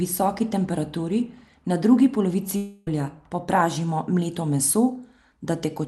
visoki temperaturi na drugi polovici olja popražimo mleto meso, da